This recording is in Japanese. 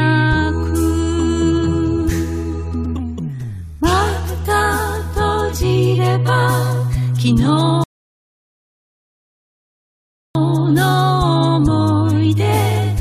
また閉じれば昨日の